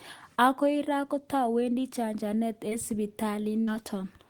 Okoi ra kotowendi chajanet eng sipitalit noton.